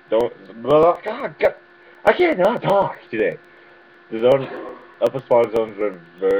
don't. Blah, God, God, I cannot talk today. The zone, upper spawn zones were